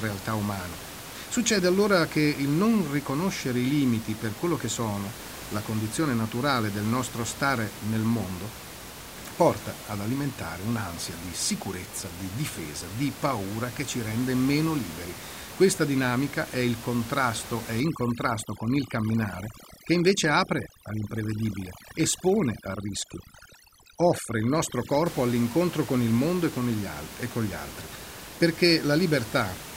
realtà umana. Succede allora che il non riconoscere i limiti per quello che sono, la condizione naturale del nostro stare nel mondo, porta ad alimentare un'ansia di sicurezza, di difesa, di paura che ci rende meno liberi. Questa dinamica è, è, in contrasto con il camminare, che invece apre all'imprevedibile, espone al rischio, offre il nostro corpo all'incontro con il mondo e con, alt- e con gli altri. Perché la libertà